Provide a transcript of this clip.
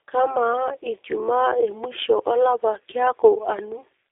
kamaa ijumaa emwisho olapa kiaku anu